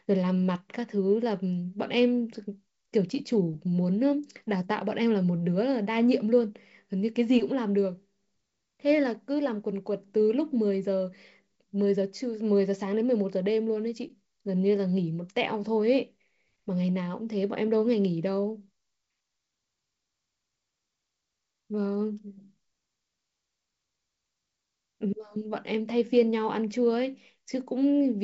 rồi làm mặt các thứ là bọn em kiểu chị chủ muốn um, đào tạo bọn em là một đứa là đa nhiệm luôn, gần như cái gì cũng làm được. Thế là cứ làm quần quật từ lúc mười giờ 10 giờ trưa 10 giờ sáng đến 11 giờ đêm luôn đấy chị gần như là nghỉ một tẹo thôi ấy mà ngày nào cũng thế bọn em đâu có ngày nghỉ đâu vâng vâng, bọn em thay phiên nhau ăn trưa ấy chứ cũng